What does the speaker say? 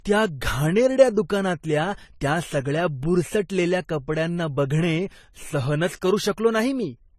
त्या घाणेरड्या दुकानातल्या त्या सगळ्या बुरसटलेल्या कपड्यांना बघणे सहनच करू शकलो नाही मी.